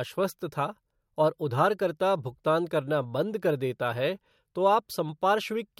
आश्वस्त था, और उधारकर्ता भुगतान करना बंद कर देता है तो आप संपार्श्विक